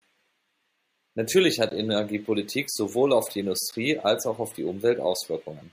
Natürlich hat Energiepolitik sowohl auf die Industrie als auch auf die Umwelt Auswirkungen.